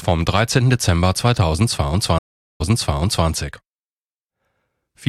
vom 13. Dezember 2022.